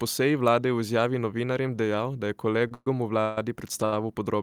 po seji vlade v izjavi novinarjem dejal, da je kolegom v vladi predstavil